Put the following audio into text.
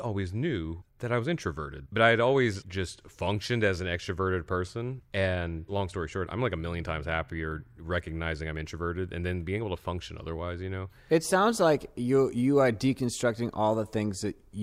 always knew that I was introverted, but I had always just functioned as an extroverted person. And long story short, I'm like a million times happier recognizing I'm introverted and then being able to function otherwise, you know. It sounds like you you are deconstructing all the things that